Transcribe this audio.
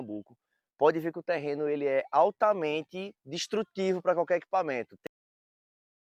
Pernambuco. Pode ver que o terreno ele é altamente destrutivo para qualquer equipamento. mato,